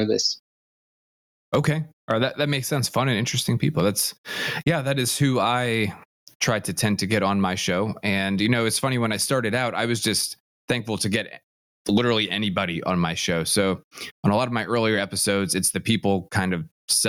list. Okay, all right, that that makes sense. Fun and interesting people. That's yeah, that is who I try to tend to get on my show. And you know, it's funny when I started out, I was just thankful to get literally anybody on my show. So on a lot of my earlier episodes, it's the people kind of